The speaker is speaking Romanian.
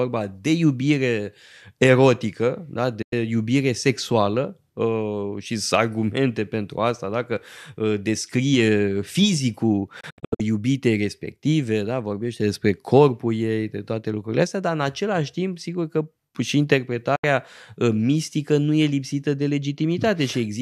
vorba de iubire erotică, da? de iubire sexuală, Uh, și argumente pentru asta, dacă uh, descrie fizicul uh, iubitei respective, da, vorbește despre corpul ei, de toate lucrurile astea, dar în același timp, sigur că și interpretarea mistică nu e lipsită de legitimitate și există